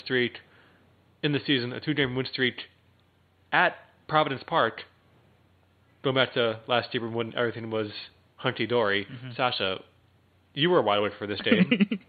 streak in the season, a two game win streak at Providence Park. Going back to last year when everything was hunky dory, mm-hmm. Sasha you were wide awake for this day.